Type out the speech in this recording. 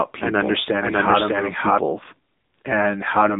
people and understanding how to move people and how to